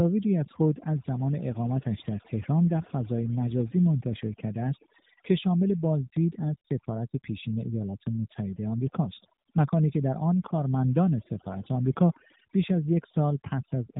تصاویری از خود از زمان اقامتش در تهران در فضای مجازی منتشر کرده است که شامل بازدید از سفارت پیشین ایالات متحده آمریکا است مکانی که در آن کارمندان سفارت آمریکا بیش از یک سال پس از